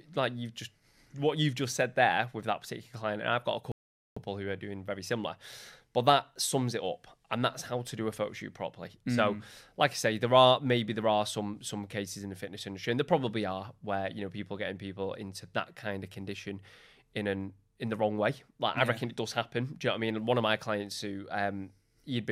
like you've just what you've just said there with that particular client, and I've got a couple who are doing very similar, but that sums it up and that's how to do a photo shoot properly. Mm. So, like I say, there are maybe there are some some cases in the fitness industry, and there probably are where you know people getting people into that kind of condition in an in the wrong way. Like yeah. I reckon it does happen. Do you know what I mean? one of my clients who um, he'd